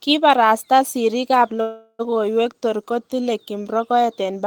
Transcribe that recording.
Kibarasta siriik ab logoiwek tor kotile Kim rogoet en